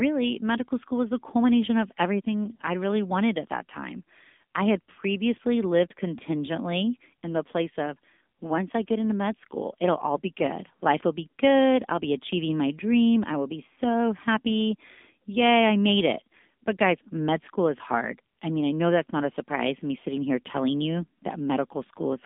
really, medical school was the culmination of everything I really wanted at that time. I had previously lived contingently in the place of once I get into med school, it'll all be good. Life will be good. I'll be achieving my dream. I will be so happy. Yay, I made it. But guys, med school is hard. I mean, I know that's not a surprise, me sitting here telling you that medical school is